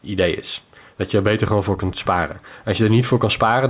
idee is. Dat je er beter gewoon voor kunt sparen. Als je er niet voor kan sparen,